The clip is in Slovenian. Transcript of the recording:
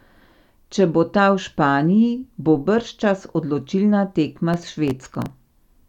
Če bo ta v Španiji, bo bržčas odločilna tekma s Švedsko.